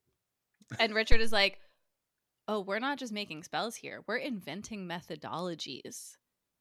and Richard is like, oh, we're not just making spells here, we're inventing methodologies.